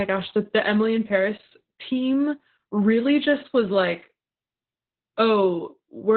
gosh, the, the Emily in Paris team really just was like, oh, we're